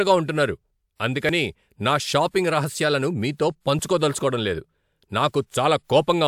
ఉంటున్నారు, అందుకని నా షాపింగ్ రహస్యాలను మీతో పంచుకోదలుచుకోడంలేదు, నాకు చాలా కోపంగా